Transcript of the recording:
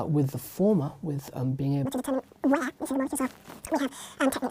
with the former, with um, being able to determine where these single molecules are, we have um, techniques